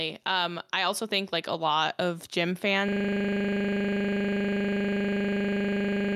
Um, I also think like a lot of gym fans